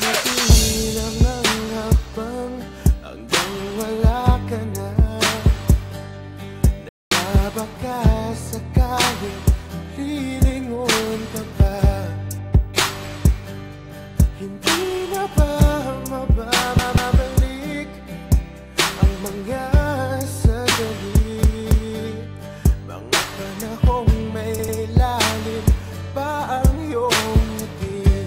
baka sakaling lilingon ka pa Hindi na ba